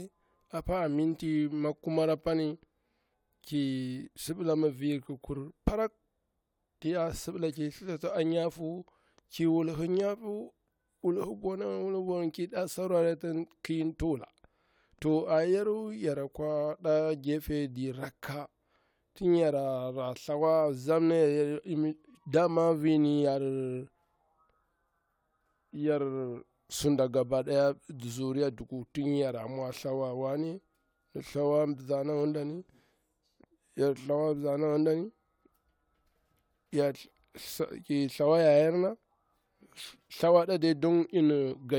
apa a minti meku mari apani, ƙi sibila mi vir ki kuri parak, tin ya sibila nƙi thithata a nyafu, ki wulhi nyafu, wulhi bwana ngini, ki wulhi bwa na ngini, ki ɗa saurarati ƙir tuwula, to a yaru yara kwa ɗe gefer nɗi rakka, tin ya mwa nthawar zamnayarriyaru, dama vilil yar zuriya gaba daya shang duku, yar thewar wane, thawar zona ngini dani, ki thlawa yayar na, thawaɗa dai daman tin yan